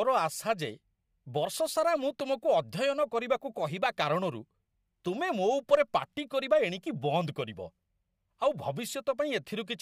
ଆଶା ଯେ ବର୍ଷସାରା ମୁଁ ତୁମକୁ ଅଧ୍ୟୟନ କରିବାକୁ କହିବା କାରଣରୁ ତୁମେ ମୋ ଉପରେ ପାଟି କରିବା ଏଣିକି ବନ୍ଦ କରିବ, ଆଉ ଭବିଷ୍ୟତ ପାଇଁ ଏଥିରୁ କିଛି